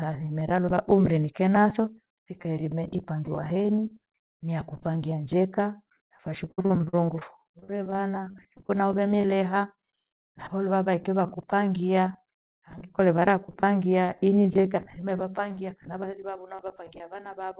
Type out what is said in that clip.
vazazi mera umri nikenaso thikairime nipangiwa heni niyakupangia njeka. Nafashukuru mrungu, ure vana, na vachukuu nao vemileha na huyu vava ekeva akupangia. Hangikole vara akupangia inyenjeka tharime vapangia heva vasasi navo navapangia vana vavo.